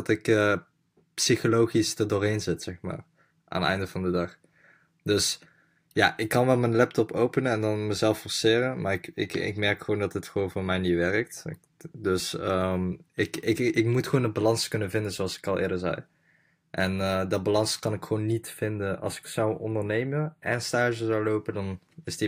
ik eh, psychologisch er doorheen zit, zeg maar. Aan het einde van de dag. Dus ja, ik kan wel mijn laptop openen en dan mezelf forceren. Maar ik, ik, ik merk gewoon dat het gewoon voor mij niet werkt. Dus ehm, ik, ik, ik moet gewoon een balans kunnen vinden, zoals ik al eerder zei. En eh, dat balans kan ik gewoon niet vinden. Als ik zou ondernemen en stage zou lopen, dan is die